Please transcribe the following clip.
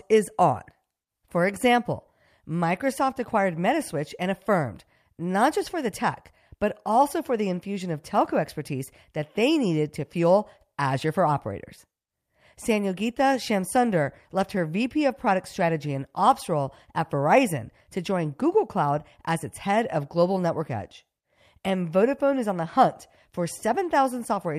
is on. For example, Microsoft acquired Metaswitch and Affirmed, not just for the tech, but also for the infusion of telco expertise that they needed to fuel Azure for Operators. Sanyogita Shamsunder left her VP of Product Strategy and Ops role at Verizon to join Google Cloud as its head of Global Network Edge. And Vodafone is on the hunt for 7,000 software